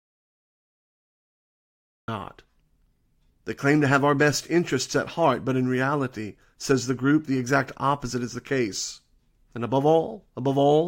not. They claim to have our best interests at heart, but in reality, says the group, the exact opposite is the case. And above all, above all